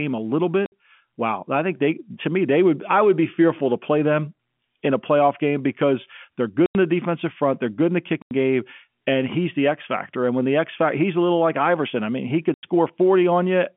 game a little bit, wow. I think they, to me, they would, I would be fearful to play them in a playoff game because they're good the defensive front, they're good in the kicking game, and he's the X factor. And when the X factor, he's a little like Iverson. I mean, he could score 40 on you